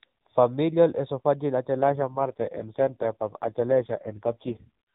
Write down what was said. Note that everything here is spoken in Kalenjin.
Familial esophageal achalasia marte en sentab achalasia en kapchi.